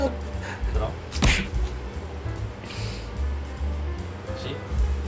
知道。